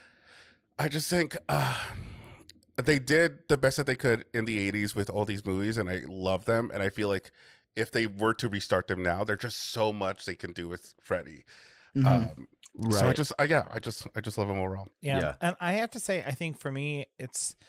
I just think. Uh, they did the best that they could in the 80s with all these movies and i love them and i feel like if they were to restart them now there's just so much they can do with freddy Mm-hmm. Um, right. So I just, I, yeah, I just, I just love him overall. Yeah. yeah. And I have to say, I think for me, it's